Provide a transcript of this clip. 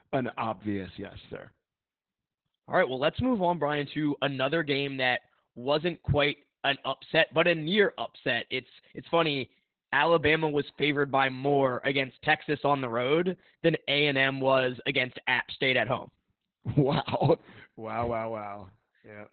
an obvious yes there. All right, well, let's move on, Brian, to another game that wasn't quite an upset, but a near upset. It's it's funny. Alabama was favored by more against Texas on the road than A and M was against App State at home. Wow! Wow! Wow! Wow! Yeah.